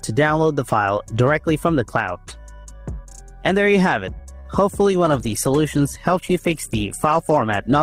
to download the file directly from the cloud. And there you have it. Hopefully one of these solutions helps you fix the file format not